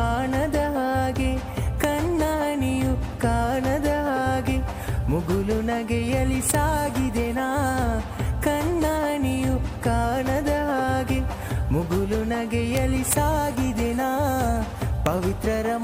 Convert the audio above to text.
ಕಾಣದ ಹಾಗೆ ಕಣ್ಣಾಣಿಯು ಕಾಣದ ಹಾಗೆ ಮುಗುಲು ನಗೆಯಲಿ ಸಾಗಿದೆನಾ ಕಣ್ಣಾಣಿಯು ಕಾಣದ ಹಾಗೆ ಮುಗುಲು ನಗೆಯಲ್ಲಿ ಸಾಗಿದೆ ಪವಿತ್ರರ